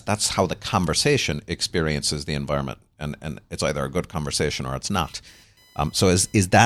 that's how the conversation experiences the environment, and and it's either a good conversation or it's not. Um, so is is that